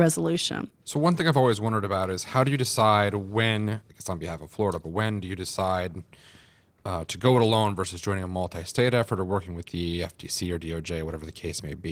resolution. So one thing I've always wondered about is how do you decide when? I guess on behalf of Florida, but when do you decide uh, to go it alone versus joining a multi-state effort or working with the FTC or DOJ, whatever the case may be?